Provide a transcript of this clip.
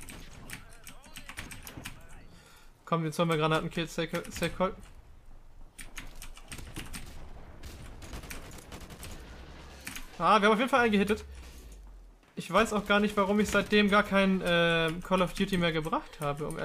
Komm, jetzt haben wir safe call. Ah, wir haben auf jeden Fall einen gehittet. Ich weiß auch gar nicht, warum ich seitdem gar keinen äh, Call of Duty mehr gebracht habe, um